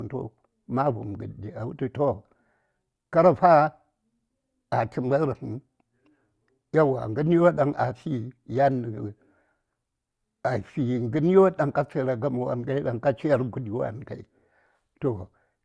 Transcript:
tu ma vum gəddi a wutu toh kar fa a chi mərəŋ gəryo daŋ a fi yan chi a fi gərwon daŋ ka tsira gamawan ŋai daŋ ka chiyar guɗiwan ŋai toh